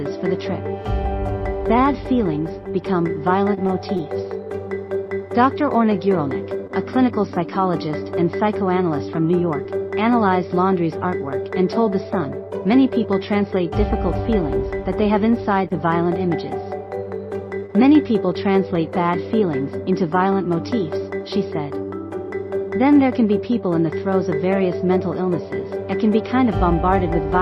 for the trip. Bad feelings become violent motifs. Dr. Orna Guralnik, a clinical psychologist and psychoanalyst from New York, analyzed Laundrie's artwork and told The Sun, many people translate difficult feelings that they have inside to violent images. Many people translate bad feelings into violent motifs, she said. Then there can be people in the throes of various mental illnesses that can be kind of bombarded with